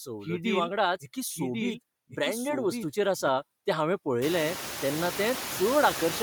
सवलती वांगडाच ही डिल एके सोबीत, ब्रॅण्डेड वस्तूचेर आसा तें हांवें पळयलें, तेन्ना तें चड आकर्शक